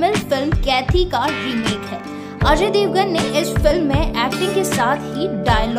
Tamil film कैथी का remake है अजय देवगन ने इस फिल्म में एक्टिंग के साथ ही